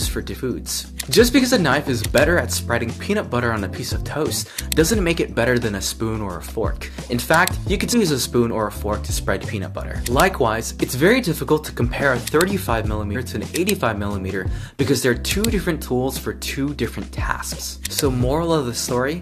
for different foods. Just because a knife is better at spreading peanut butter on a piece of toast doesn't make it better than a spoon or a fork. In fact, you could use a spoon or a fork to spread peanut butter. Likewise, it's very difficult to compare a 35mm to an 85mm because they're two different tools for two different tasks. So moral of the story,